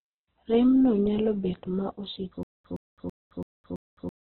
Rem no nyalo bet ma osiko